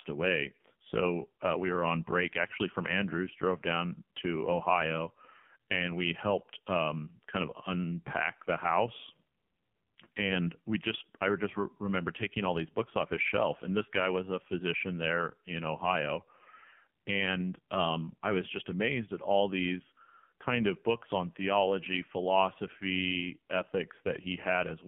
away so uh, we were on break actually from andrews drove down to ohio and we helped um, kind of unpack the house and we just i just re- remember taking all these books off his shelf and this guy was a physician there in ohio and um, i was just amazed at all these kind of books on theology philosophy ethics that he had as